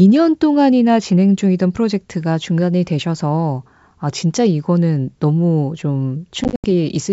2년 동안이나 진행 중이던 프로젝트가 중단이 되셔서, 아, 진짜 이거는 너무 좀 충격이